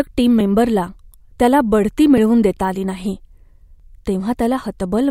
team मेंबरला त्याला बढती मिळवून देता आली नाही तेव्हा त्याला हतबल